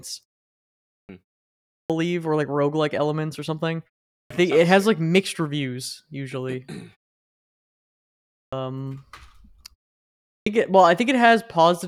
Mm-hmm. I believe, or like roguelike elements or something. think it has like mixed reviews usually. um, think it. Well, I think it has positive